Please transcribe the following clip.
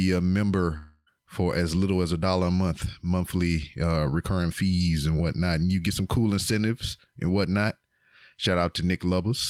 be a member for as little as a dollar a month, monthly uh, recurring fees and whatnot. And you get some cool incentives and whatnot. Shout out to Nick Lubbers